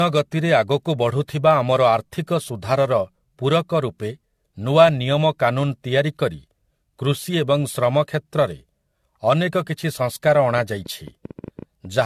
ପୂର୍ଣ୍ଣଗତିରେ ଆଗକୁ ବଢୁଥିବା ଆମର ଆର୍ଥିକ ସୁଧାରର ପୂରକରୂପେ ନୂଆ ନିୟମକାନୁନ ତିଆରି କରି କୃଷି ଏବଂ ଶ୍ରମ କ୍ଷେତ୍ରରେ ଅନେକ କିଛି ସଂସ୍କାର ଅଣାଯାଇଛି ଯାହା